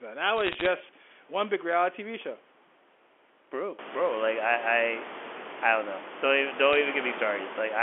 now, now is just one big reality TV show. Bro, bro, like I, I, I don't know. Don't even, don't even get me started. Like